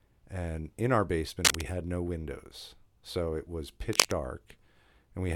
and in our basement, we had no windows. So it was pitch dark. And we